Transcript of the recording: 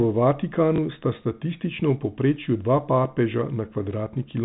v Vatikanu sta statistično v povprečju dva papeža na kvadratni